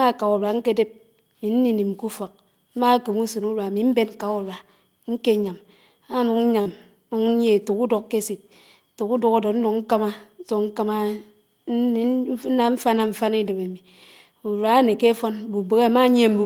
kà úrúà àmi mbèn ñkà ùrúá ñké yám, mmánúñ ñyàm, ñnùñ ñyiè éfók ùdúk k'ésid, éfók ùdúk ádó ñnuñ ñkóuná ñsùk ñkámá mfànà mfànà idèm ámi, úrúá ánékéfón, mbùbéhé, àmàyiè